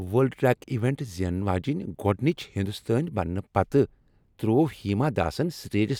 world track event زینن واجیٚنۍ گۄڑنچ ہندوستٲنۍ بننہٕ پتہٕ تروٚو ہیما داسن سٹیجس